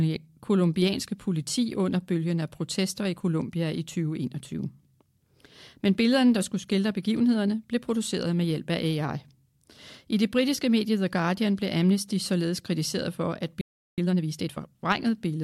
kolumbianske politi under bølgen af protester i Colombia i 2021. Men billederne, der skulle skildre begivenhederne, blev produceret med hjælp af AI. I det britiske medie The Guardian blev Amnesty således kritiseret for, at billederne viste et forvrænget billede